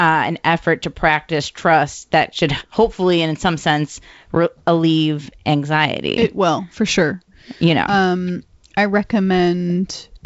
uh, an effort to practice trust that should hopefully and in some sense re- alleviate anxiety it will for sure you know um, i recommend